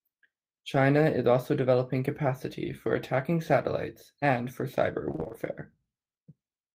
China is also developing capacity for attacking satellites and for cyberwarfare.